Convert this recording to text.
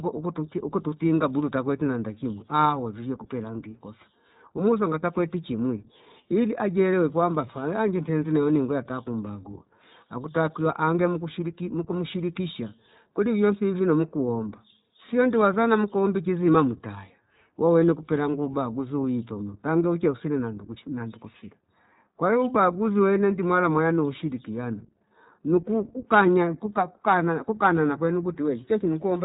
tuchi uko tinga buru takwe tena ndekimwa awe vivya kupelangi kosa umuza ngota kweti chimwi ili ajielewe kwamba falangie tenzi nayoni ngwe atakumbagua akutakiwa ange mkushiriki muku mushirikisha kuli yonsi ivino muku omba siwe ndiwazana mkuombi chizi mamutaya wowene kupelangu ubaguzi wi peuno tange uche usire nandu kuchi nadnu kusira kwa hio ubaguzi wenendi mwala mwaya nu ushirikiano nukuu kukanya kuka kuna, kuna na kwenu kutiwe chechu nukuomba